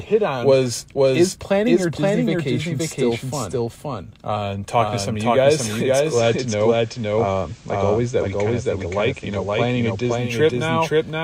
hit on was is planning your Disney vacation still fun? Uh, and talking to some of you guys, it's glad to know, uh, like always, that we kind of think alike. You know, planning a Disney trip now